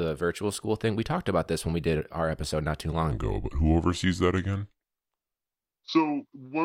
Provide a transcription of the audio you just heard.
the virtual school thing? We talked about this when we did our episode not too long ago, but who oversees that again? So one